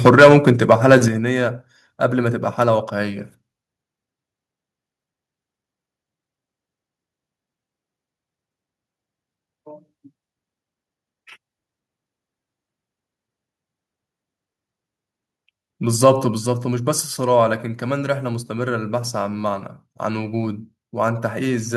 الحرية ممكن تبقى حالة ذهنية قبل ما تبقى حالة واقعية بالظبط بالظبط ومش بس صراع لكن كمان رحلة مستمرة للبحث عن معنى عن وجود وعن تحقيق